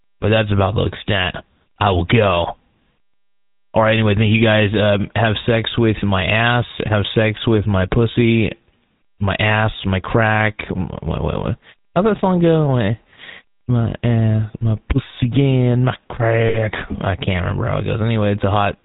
But that's about the extent. I will go. All right, anyway, thank you guys. Um, have sex with my ass. Have sex with my pussy. My ass, my crack. Wait, wait, what? that song going? My, my ass, my pussy again, my crack. I can't remember how it goes. Anyway, it's a hot,